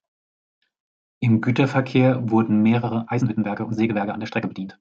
Im Güterverkehr wurden mehrere Eisenhüttenwerke und Sägewerke an der Strecke bedient.